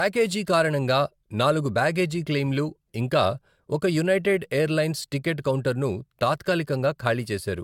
Package కారణంగా, నాలుగు baggage క్లెయిమ్లు ఇంకా ఒక యునైటెడ్ ఎయిర్లైన్స్ టికెట్ కౌంటర్ను తాత్కాలికంగా ఖాళీ చేసారు.